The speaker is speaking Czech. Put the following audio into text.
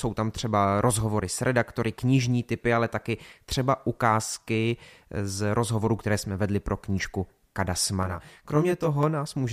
jsou tam třeba rozhovory s redaktory, knižní typy, ale taky třeba ukázky eh, z rozhovoru, které jsme vedli pro knížku Kadasmana. Kromě toho nás můžete